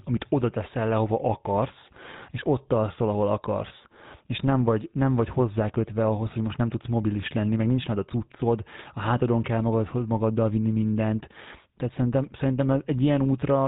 amit oda teszel le, hova akarsz, és ott alszol, ahol akarsz. És nem vagy, nem vagy hozzákötve ahhoz, hogy most nem tudsz mobilis lenni, meg nincs nád a cuccod, a hátadon kell magad, magaddal vinni mindent. Tehát szerintem, szerintem egy ilyen útra